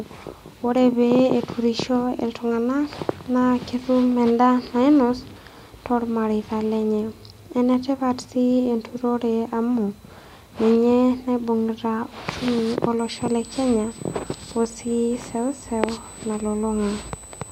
ore pee eturisho iltunganak naa ketum endaa nainos tormareita lenye . Enetipat sii enturore amu ninye naibungira uchumi olosho lekenya osii seussu nalulunga